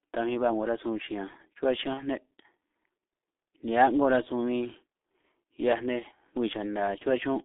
Ta huin ba 'ngo rasun xiñanj chuhua xiñánj ne', ni a'ngo rasun huin 'hiaj nej ngwii yana chuhua xún'